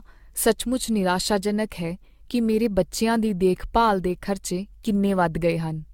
ਸੱਚਮੁੱਚ ਨਿਰਾਸ਼ਾਜਨਕ ਹੈ ਕਿ ਮੇਰੇ ਬੱਚਿਆਂ ਦੀ ਦੇਖਭਾਲ ਦੇ ਖ਼ਰਚੇ ਕਿੰਨੇ ਵੱਧ ਗਏ ਹਨ।